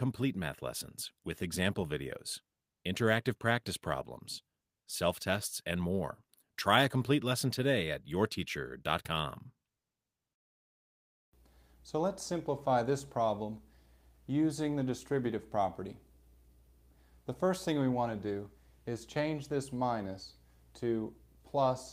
complete math lessons with example videos, interactive practice problems, self-tests, and more. Try a complete lesson today at yourteacher.com. So let's simplify this problem using the distributive property. The first thing we want to do is change this minus to plus